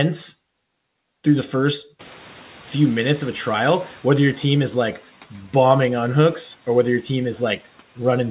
sense through the first few minutes of a trial whether your team is like bombing on hooks or whether your team is like running